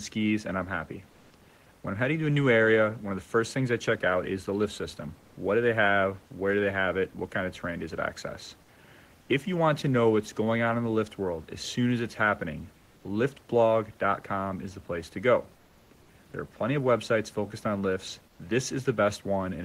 skis, and I'm happy. When I'm heading to a new area, one of the first things I check out is the lift system. What do they have? Where do they have it? What kind of terrain does it access? If you want to know what's going on in the lift world as soon as it's happening, liftblog.com is the place to go. There are plenty of websites focused on lifts this is the best one, and